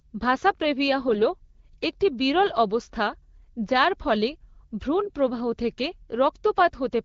ভাসা প্রেভিয়া হল একটি বিরল অবস্থা যার ফলে ভ্রূণপ্রবাহ থেকে রক্তপাত হতে